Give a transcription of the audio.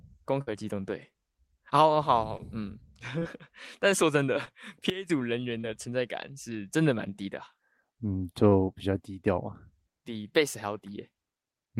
工科机动队，好好，好，嗯，但说真的，P A 组人员的存在感是真的蛮低的，嗯，就比较低调啊，低，base 还要低，